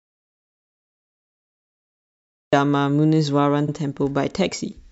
Darma Muneeswaran Temple by taxi